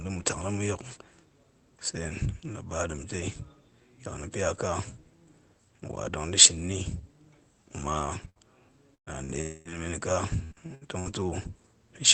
mə muen tong də mə tang mə yokni sen, nla ba demtei tiak nə pia ka nwa tong də shin ni, naan den men ni ka, kafin mə too hen